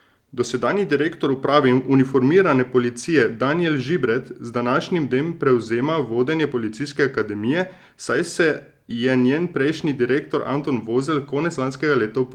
Dosedanji direktor uprave uniformirane policije Danijel Žibret z današnjim dnem prevzema vodenje Policijske akademije, saj se je njen prejšnji direktor Anton Vozelj konec lanskega leta